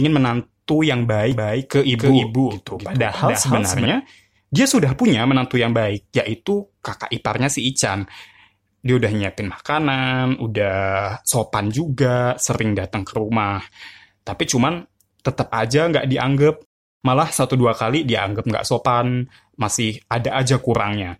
ingin menantu yang baik ke ibu gitu. Padahal sebenarnya dia sudah punya menantu yang baik, yaitu kakak iparnya si Ichan. Dia udah nyiapin makanan, udah sopan juga, sering datang ke rumah tapi cuman tetap aja nggak dianggap malah satu dua kali dianggap nggak sopan masih ada aja kurangnya